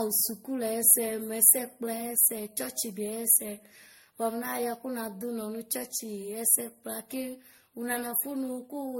sukulɛsɛ, mɛsɛkplaɛsɛ, tsɔtsibiaɛsɛ. Wafɔnaya kunadunɔ nutsɔtsi ɛsɛkpla ke. Unanafu nuku